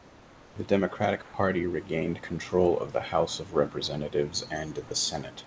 The Democratic Party regained control of the House of Representatives and the Senate.